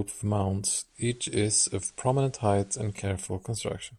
of mounds, each is of prominent height and careful construction.